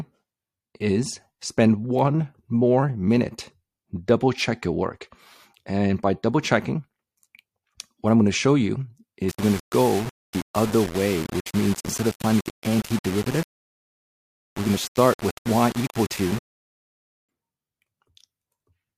is spend one more minute double check your work. And by double checking, what I'm going to show you is we're going to go the other way, which means instead of finding the antiderivative, we're going to start with y equal to